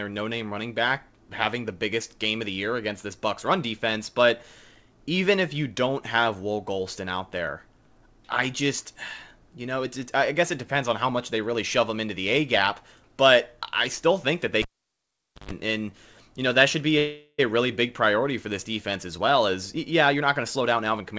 their no name running back having the biggest game of the year against this Bucks run defense, but even if you don't have Will Gholston out there, I just you know, it's, I guess it depends on how much they really shove him into the A gap, but I still think that they And, and you know, that should be a really big priority for this defense as well. Is yeah, you're not going to slow down Alvin